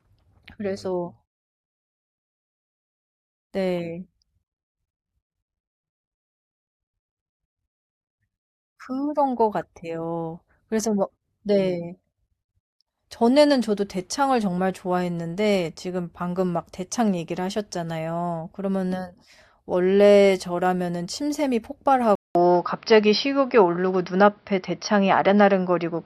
그래서 음, 네, 그런 것 같아요. 그래서 뭐, 음, 네. 전에는 저도 대창을 정말 좋아했는데 지금 방금 막 대창 얘기를 하셨잖아요. 그러면은 원래 저라면은 침샘이 폭발하고 갑자기 식욕이 오르고 눈앞에 대창이 아른아른거리고